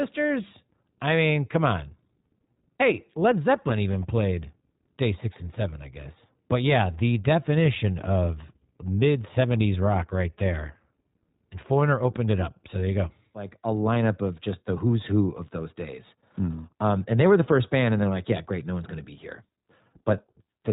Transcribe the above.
Sisters. I mean, come on. Hey, Led Zeppelin even played day six and seven, I guess. But yeah, the definition of mid 70s rock right there. And Foreigner opened it up. So there you go. Like a lineup of just the who's who of those days. Mm. Um, and they were the first band, and they're like, yeah, great, no one's going to be here. But the